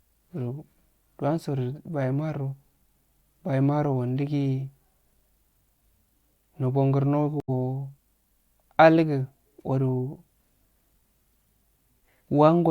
nduwansodu bahinnado mundu fairogo bahimaro sondugi nobo algiu wango